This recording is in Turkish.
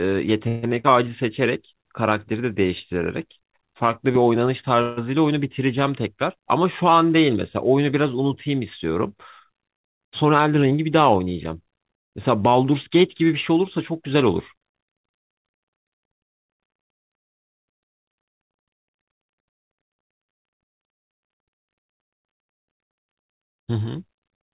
e, yetenek ağacı seçerek, karakteri de değiştirerek, farklı bir oynanış tarzıyla oyunu bitireceğim tekrar. Ama şu an değil mesela. Oyunu biraz unutayım istiyorum. Sonra Elden Ring'i bir daha oynayacağım. Mesela Baldur's Gate gibi bir şey olursa çok güzel olur. Hı hı.